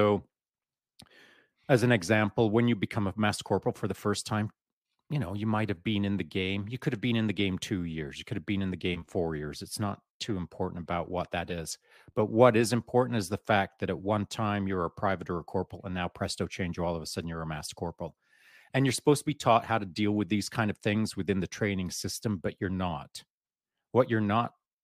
so as an example, when you become a mass corporal for the first time, you know, you might have been in the game. You could have been in the game 2 years. You could have been in the game 4 years. It's not too important about what that is. But what is important is the fact that at one time you're a private or a corporal, and now presto change, all of a sudden you're a master corporal. And you're supposed to be taught how to deal with these kind of things within the training system, but you're not. What you're not